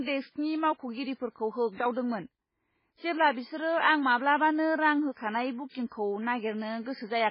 डेस्कनि मावख'गिरिफोरखौ होगदावदोंमोन, जेब्ला बिसोरो आं माब्लाबानो रां होखानाय बुकिंखौ नागिरनो गोसो